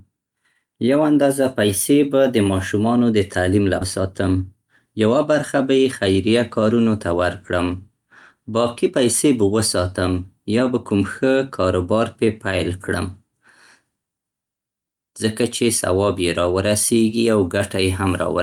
یو اندازه پیسې به د ماشومانو د تعلیم وساتم. یوه برخه به یې خیریه کارونو ته ورکړم. باقي پیسې به وساتم یا به کوم ښه کاروبار پې پیل کړم ځکه چې ثواب يې راورسېږي او ګټه يې هم